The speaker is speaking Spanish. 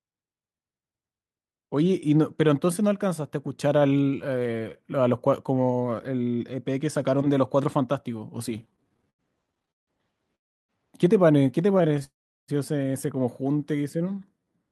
Oye, y no- pero entonces no alcanzaste a escuchar al, eh, a los, cua- como el EP que sacaron de Los Cuatro Fantásticos, ¿o sí? ¿Qué te pare- qué te pareció ese, ese como junte que hicieron?